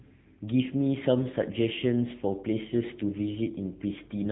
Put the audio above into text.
Give Me Some suggestions For Places to visit in Pristina